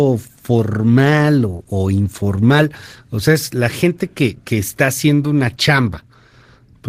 formal o, informal, o sea, es la gente que, está haciendo una chamba.